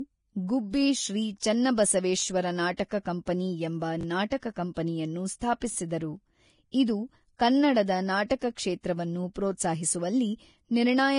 ಗುಬ್ಬಿ ಶ್ರೀ ಚನ್ನಬಸವೇಶ್ವರ ನಾಟಕ ಕಂಪನಿ ಎಂಬ ನಾಟಕ ಕಂಪನಿಯನ್ನು ಸ್ಥಾಪಿಸಿದರು, ಇದು ಕನ್ನಡದ ನಾಟಕ ಕ್ಷೇತ್ರವನ್ನು ಪ್ರೋತ್ಸಾಹಿಸುವಲ್ಲಿ ನಿರ್ಣಾಯಕ